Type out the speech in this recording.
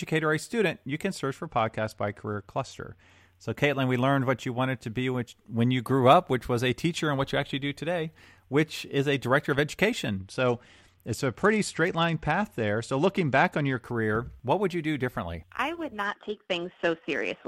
educator or a student, you can search for podcasts by career cluster. So, Caitlin, we learned what you wanted to be which, when you grew up, which was a teacher, and what you actually do today, which is a director of education. So, it's a pretty straight line path there. So, looking back on your career, what would you do differently? I would not take things so seriously